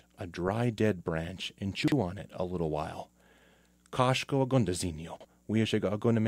a dry dead branch, and chew on it a little while. Kashko agondazinyo,